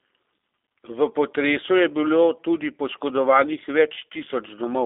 V potresu je bilo tudi poškodovanih več tisoč domov.